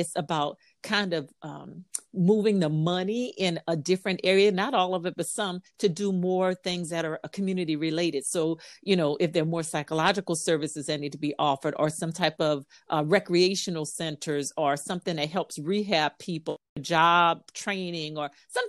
it's about kind of um, moving the money in a different area, not all of it, but some to do more things that are uh, community related. So, you know, if there are more psychological services that need to be offered, or some type of uh, recreational centers, or something that helps rehab people, job training, or something